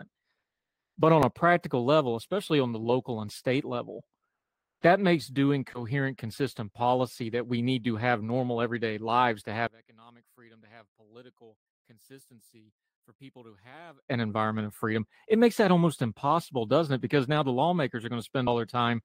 But on a practical level, especially on the local and state level, that makes doing coherent, consistent policy that we need to have normal everyday lives, to have economic freedom, to have political consistency for people to have an environment of freedom. It makes that almost impossible, doesn't it? Because now the lawmakers are going to spend all their time